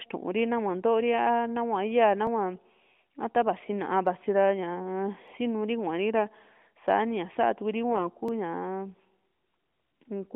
ri nahua ntoo ri a nahua yaa nahua a tavi na´a vasi ra sinu ri kuari ra sani ña sa´tukuri hua ku´ñaa